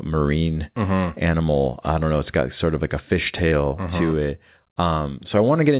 marine mm-hmm. animal. I don't know. It's got sort of like a fishtail mm-hmm. to it. Um, so I want to get